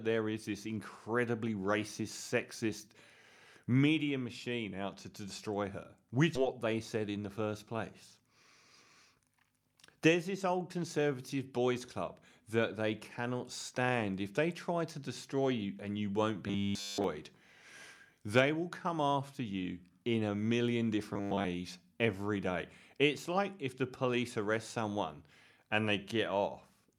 there is this incredibly racist, sexist media machine out to, to destroy her, which what they said in the first place. There's this old conservative boys' club that they cannot stand. If they try to destroy you and you won't be destroyed, they will come after you in a million different ways every day. It's like if the police arrest someone and they get off,